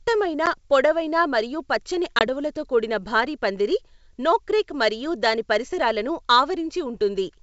దట్టమైన, పొడవైన మరియు పచ్చని అడవులతో కూడిన భారీ పందిరి, నోక్రెక్ మరియు దాని పరిసరాలను ఆవరించి ఉంటుంది.